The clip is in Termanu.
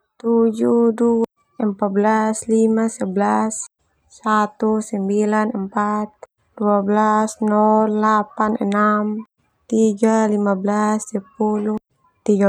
Tujuh, dua, empat belas, lima, sebelas, satu, sembilan empat, dua belas. nol, delapan, enam, tiga, lima belas, sepuluh, tiga